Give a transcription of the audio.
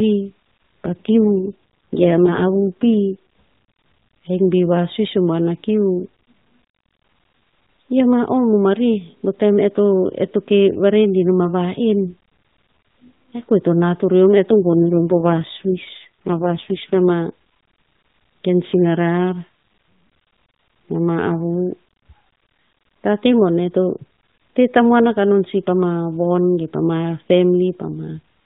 kori, pa kiu, ge ama avu pi. Ahik bi vasus o buan a kiu, i ama o bomarih po tem e to- e to ke varedi nom a va'en, e koe to nat ureom e to gon ureom po vasuis. Ma vasuis pama, ken sinarar, pama avu. Tate bone to, te tamuan akah non si pama von ge pama family, pama